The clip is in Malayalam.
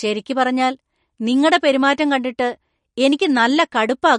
ശരിക്ക് പറഞ്ഞാല്‍, നിങ്ങടെ പെരുമാറ്റം കണ്ടിട്ട് എനിക്കു നല്ല കടുപ്പാകുന്നുണ്ട്.